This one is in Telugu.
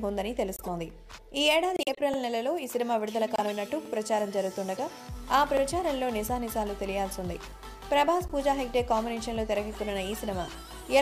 ఉందని తెలుస్తోంది ఈ ఏడాది ఏప్రిల్ నెలలో ఈ సినిమా విడుదల కానున్నట్టు ప్రచారం జరుగుతుండగా ఆ ప్రచారంలో నిజానిజాలు తెలియాల్సింది ప్రభాస్ పూజా హెగ్డే కాంబినేషన్లో తెరకెక్కుతున్న ఈ సినిమా